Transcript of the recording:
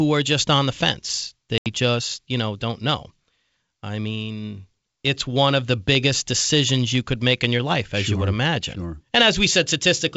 who are just on the fence. They just, you know, don't know. I mean, it's one of the biggest decisions you could make in your life, as sure, you would imagine. Sure. And as we said statistically